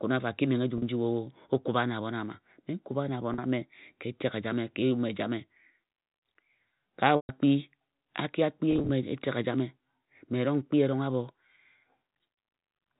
kan afo a ki menghe nji we o kubha na abhon ama. Mme n kubha na abhon ame ka etek ejame ka eyum ejame. Ka a kpi a ki akpi eyum etek ejame mme erong n kpii erong abho